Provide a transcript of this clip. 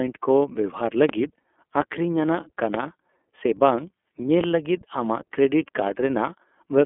point ᱠᱚ ᱵᱮᱣᱦᱟᱨ ᱞᱟᱹᱜᱤᱫ ᱟᱠᱷᱨᱤᱧ ᱟᱱᱟᱜ ᱠᱟᱱᱟ ᱥᱮ ᱵᱟᱝ ᱧᱮᱞ ᱞᱟᱹᱜᱤᱫ ᱟᱢᱟᱜ ᱠᱨᱮᱰᱤᱴ ᱠᱟᱨᱰ ᱨᱮᱱᱟᱜ ᱳᱣᱮᱵ